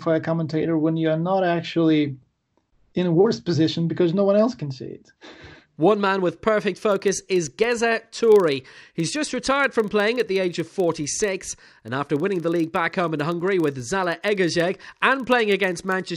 for a commentator when you are not actually in a worse position because no one else can see it. One man with perfect focus is Geza Turi. He's just retired from playing at the age of 46, and after winning the league back home in Hungary with Zalaegerszeg and playing against Manchester